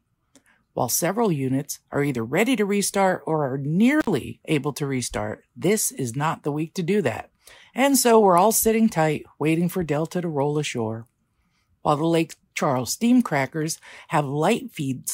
While several units are either ready to restart or are nearly able to restart, this is not the week to do that. And so we're all sitting tight, waiting for Delta to roll ashore. While the Lake Charles steam crackers have light feed